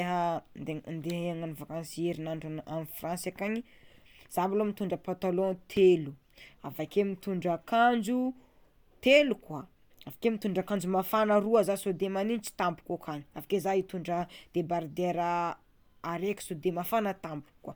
ande ande hagnano vakansy herinany any Fransa akagny, zah malôha mitondra patalon telo avakeo mitondra akanjo telo koa, avakeo mitondra akanjo mafa roa zah sode magnintsy tampoko akagny avake zah mitondra debardera areky sode mafana tampoko koa